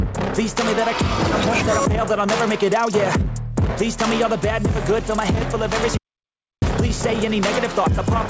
Please tell me that I can't, that I will that I fail, that I'll never make it out, yeah Please tell me all the bad, never good Fill my head full of every single Please say any negative thoughts I pop